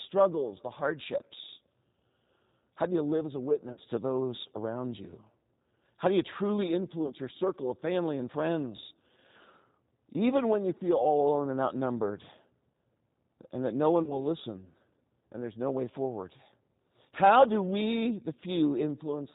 struggles, the hardships. How do you live as a witness to those around you? How do you truly influence your circle of family and friends? Even when you feel all alone and outnumbered, and that no one listen and there's no way forward. How do we, the few, influence